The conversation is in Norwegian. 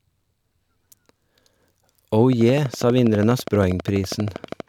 Oh yeah, sa vinneren av Sproingprisen.